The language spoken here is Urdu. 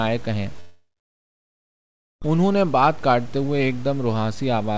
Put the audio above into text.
آئے کہیں انہوں نے بات کاٹتے ہوئے ایک دم روحاسی آواز